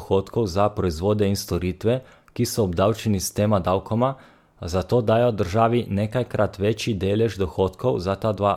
dohodkov za proizvode in storitve, ki so obdavčeni s tema davkoma, zato dajo državi nekajkrat večji delež dohodkov za ta dva